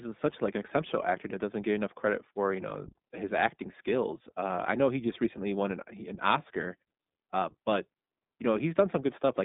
he's such like an exceptional actor that doesn't get enough credit for you know his acting skills. Uh, I know he just recently won an, an Oscar, uh, but you know he's done some good stuff. Like